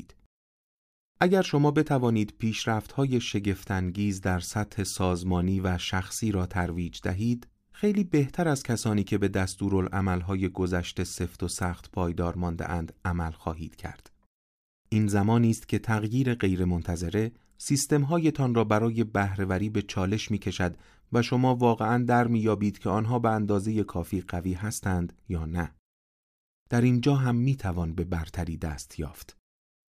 اگر شما بتوانید پیشرفت‌های شگفتانگیز در سطح سازمانی و شخصی را ترویج دهید، خیلی بهتر از کسانی که به دستورالعمل‌های گذشته سفت و سخت پایدار مانده اند عمل خواهید کرد. این زمانی است که تغییر غیرمنتظره هایتان را برای بهرهوری به چالش کشد، و شما واقعا در میابید که آنها به اندازه کافی قوی هستند یا نه. در اینجا هم میتوان به برتری دست یافت.